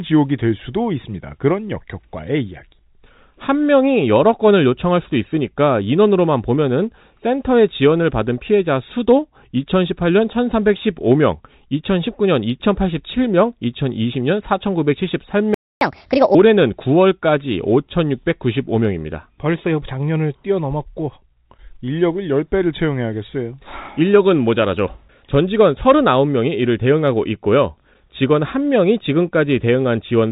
지옥이 될 수도 있습니다. 그런 역효과의 이야기. 한 명이 여러 건을 요청할 수도 있으니까 인원으로만 보면은 센터의 지원을 받은 피해자 수도 2018년 1315명, 2019년 2087명, 2020년 4973명, 그리고 올해는 9월까지 5695명입니다. 벌써 작년을 뛰어넘었고 인력을 10배를 채용해야겠어요. 인력은 모자라죠. 전 직원 39명이 이를 대응하고 있고요. 직원 한명이 지금까지 대응한 지원